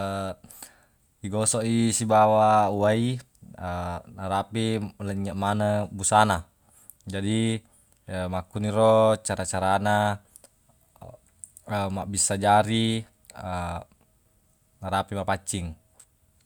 igosoq i sibawa uwai narapi lenynyeq maneng busana. Jadi ya makkuniro cara-carana mabbissa jari narapi mapaccing.